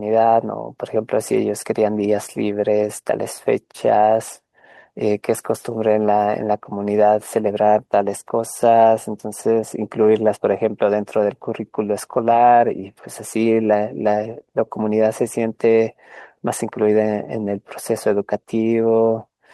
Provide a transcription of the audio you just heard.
comunidad, ¿no? Por ejemplo, si ellos querían días libres, tales fechas, eh, que es costumbre en la, en la comunidad celebrar tales cosas, entonces incluirlas, por ejemplo, dentro del currículo escolar y pues así la, la, la comunidad se siente más incluida en, en el proceso educativo,